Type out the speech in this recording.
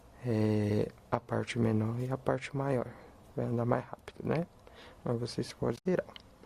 é, a parte menor e a parte maior. Vai andar mais rápido, né? Mas vocês podem lateral.